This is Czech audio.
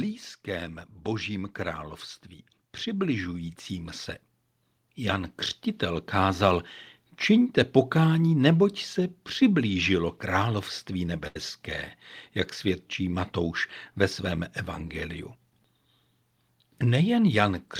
blízkém božím království, přibližujícím se. Jan Křtitel kázal, čiňte pokání, neboť se přiblížilo království nebeské, jak svědčí Matouš ve svém evangeliu. Nejen Jan